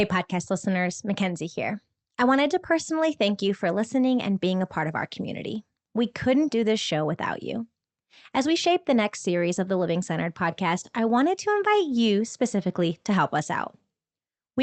Hey, podcast listeners, Mackenzie here. I wanted to personally thank you for listening and being a part of our community. We couldn't do this show without you. As we shape the next series of the Living Centered podcast, I wanted to invite you specifically to help us out. We